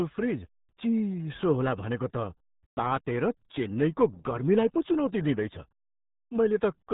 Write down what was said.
fridge चिसो होला भनेको त तातेर चेन्नईको गर्मीलाई पो चुनौती दिँदैछ, मैले त